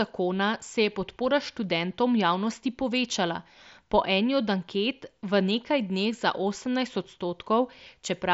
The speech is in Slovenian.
zakona se je podpora študentom v javnosti povečala, po eni od anket v nekaj dneh za osemnajst odstotkov, čeprav